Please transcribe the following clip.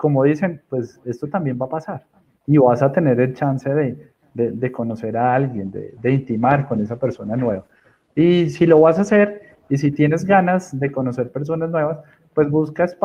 como dicen, pues esto también va a pasar y vas a tener el chance de, de, conocer a alguien, de, intimar con esa persona nueva. Y si lo vas a hacer y si tienes ganas de conocer personas nuevas, pues busca